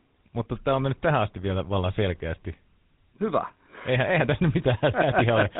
Mutta tämä on mennyt tähän asti vielä vallan selkeästi. Hyvä. Eihän, eihän tässä nyt mitään hätiä ole.